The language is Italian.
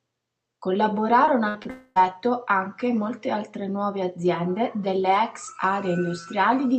Collaborarono al progetto anche molte altre nuove aziende delle ex aree industriali di